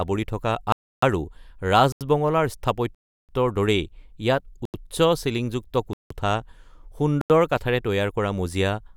আৱৰি থকা আৰু ৰাজ বঙলা ৰ স্থাপত্যৰ দৰেই ইয়াত উচ্চ চিলিংযুক্ত কোঠা, সুন্দৰ কাঠেৰে তৈয়াৰ কৰা মজিয়া